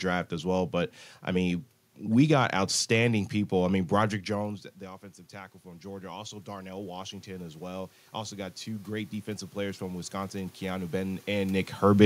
draft as well, but I mean, we got outstanding people. I mean, Broderick Jones, the offensive tackle from Georgia, also Darnell Washington as well. Also got two great defensive players from Wisconsin, Keanu Ben and Nick Herbig.